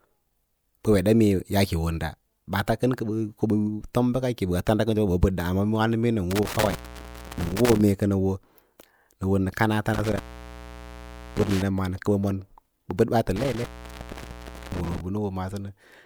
ɓa weɗa mee yaake wonda, ɓaata kən ko bə tom bəkake a tanda kənsi ɓə ɓə ɓədda amma wa’no nə mee kənə wo nə wo nə kana kə bə ma’â kə bə wo kə bəd ɓaatə ɓənə hoo maaso nə